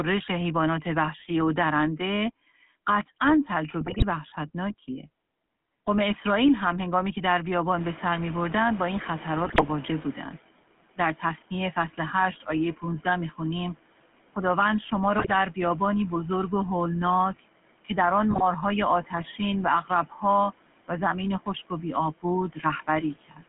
قررش حیوانات وحشی و درنده قطعا تجربه وحشتناکیه. قوم اسرائیل هم هنگامی که در بیابان به سر می بردند با این خطرات مواجه بودند. در تصنیه فصل 8 آیه 15 می خونیم خداوند شما را در بیابانی بزرگ و هولناک که در آن مارهای آتشین و اغربها و زمین خشک و بیاب بود رهبری کرد.